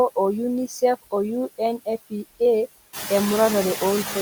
UNICEF o UNFPA, emuratare oontoyie